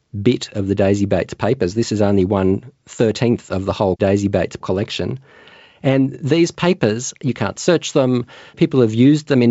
bit of the Daisy Bates papers. This is only one thirteenth of the whole Daisy Bates collection. And these papers, you can't search them. People have used them in